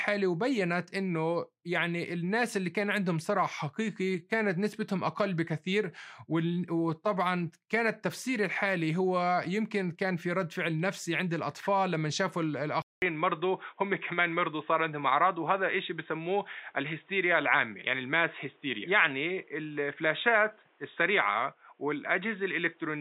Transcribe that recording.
الحالة وبينت انه يعني الناس اللي كان عندهم صرع حقيقي كانت نسبتهم أقل بكثير وطبعا كان التفسير الحالي هو يمكن كان في رد فعل نفسي عند الأطفال لما شافوا الآخرين مرضوا هم كمان مرضوا صار عندهم أعراض وهذا إشي بسموه الهستيريا العامة يعني الماس هستيريا يعني الفلاشات السريعة والأجهزة الإلكترونية